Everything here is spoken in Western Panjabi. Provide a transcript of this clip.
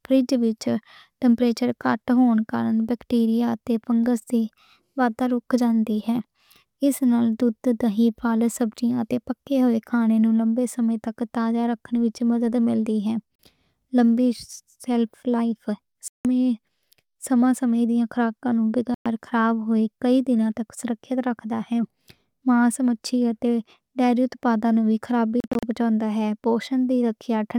فریج وچ ٹیمپریچر گھٹ ہون کارن بیکٹیریا اتے فنگس دی وادھ رک جاندی ہے۔ اس نال دودھ، دہی، پالک، سبزیاں اتے پکے ہوئے کھانے نوں لمے سمے تک تازہ رکھن وچ مدد ملدی ہے۔ شیلف لائف ودھدی اتے کئی دن تک سرکشت رکھنا ممکن ہے۔ ماس، مچھلی اتے ڈیری پروڈکٹس وی خرابی توں بچدے ہیں اتے پوشن دی رکھیا ہوندی ہے۔